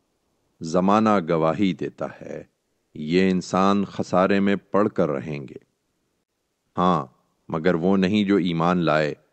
زمانہ گواہی دیتا ہے یہ انسان خسارے میں پڑھ کر رہیں گے ہاں مگر وہ نہیں جو ایمان لائے